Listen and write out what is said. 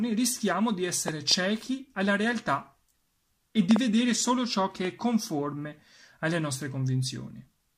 rischiamo di essere ciechi alla realtà e di vedere solo ciò che è conforme alle nostre convinzioni.